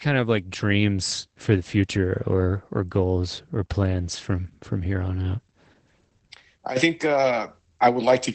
kind of like dreams for the future, or or goals or plans from from here on out? I think uh, I would like to